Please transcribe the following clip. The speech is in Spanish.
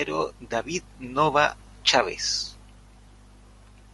David Nova Chávez